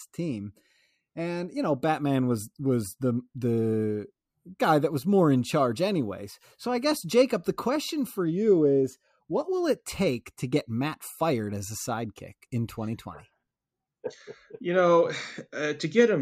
team. And you know, Batman was was the the guy that was more in charge anyways. So I guess Jacob, the question for you is what will it take to get Matt fired as a sidekick in 2020? you know, uh, to get him